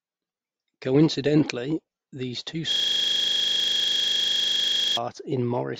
Coincidentally, these two apart in Morris